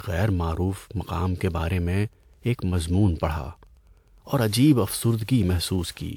غیر معروف مقام کے بارے میں ایک مضمون پڑھا اور عجیب افسردگی محسوس کی۔